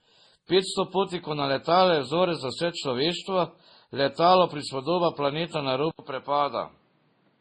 Petsto potnikov na letalu je vzorec za vse človeštvo, letalo prispodoba planeta na robu prepada.